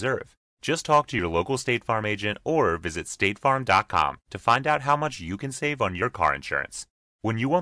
deserve. Just talk to your local State Farm agent or visit statefarm.com to find out how much you can save on your car insurance. When you want